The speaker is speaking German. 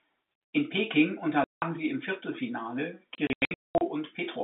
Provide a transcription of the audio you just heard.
In Peking unterlagen sie im Viertelfinale Kirilenko und Petrowa.